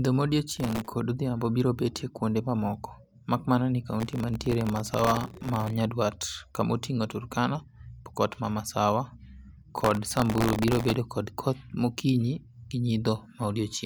Nyidho maodiochieng' kod odhiambo biro betie kuonde mamoko. Makmana ni kaunti manitiere masawa ma nyanduat kama oting'o Turkana, Pokot ma masawa kod Samburu biro bedo kod koth mokinyi gi nyidho ma odiochieng'.